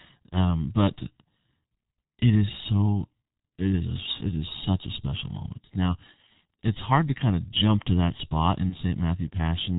Um, but it is so it is a, it is such a special moment. Now, it's hard to kind of jump to that spot in St. Matthew Passion